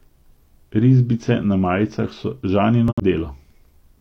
Risbice na majicah so Žanino delo.